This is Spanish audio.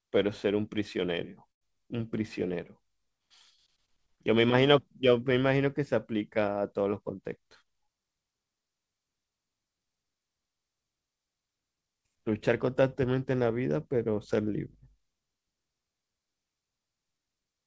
pero ser un prisionero? Un prisionero. Yo me imagino, yo me imagino que se aplica a todos los contextos. Luchar constantemente en la vida, pero ser libre.